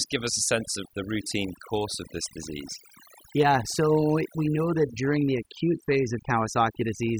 give us a sense of the routine course of this disease? Yeah, so we know that during the acute phase of Kawasaki disease,